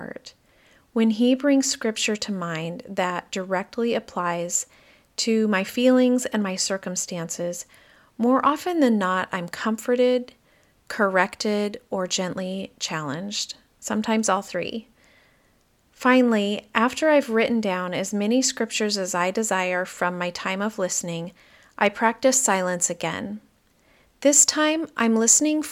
heart. When He brings scripture to mind that directly applies to my feelings and my circumstances, more often than not, I'm comforted, corrected, or gently challenged, sometimes all three. Finally, after I've written down as many scriptures as I desire from my time of listening, I practice silence again. This time, I'm listening for